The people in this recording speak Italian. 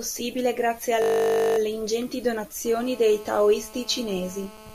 possibile grazie alle ingenti donazioni dei taoisti cinesi.